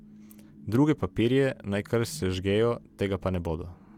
Druge papirje naj kar sežgejo, tega pa ne bodo.